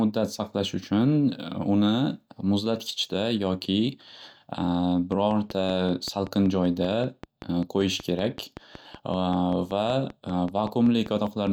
muddat saqlash uchun uni muzlatgichda yoki bironta salqin joyda qo'yish kerak va vakumli